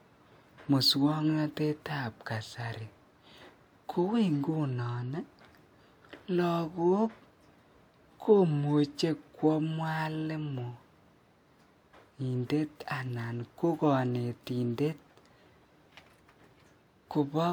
muswoknotetab kasari, ko ingunon lokok komuche kwo mwalimuindet anan ko konetindet